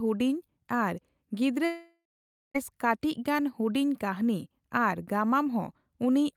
ᱦᱩᱰᱤᱧ ᱟᱨ ᱜᱤᱫᱽᱨᱟᱹ ᱵᱮᱥ ᱠᱟᱴᱤᱪ ᱜᱟᱱ ᱦᱩᱰᱤᱧ ᱠᱟᱹᱦᱱᱤ ᱟᱨ ᱜᱟᱢᱟᱢ ᱦᱚᱸ ᱩᱱᱤᱭ